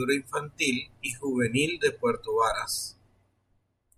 Infantil y Juvenil de Puerto Varas.